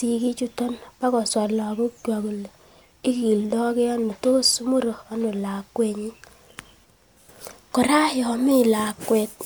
sigik chuton bakoswa lagok kywak kole tos igildo ge ano, tos mure ano lakwenyin. Kora yon mi lakwet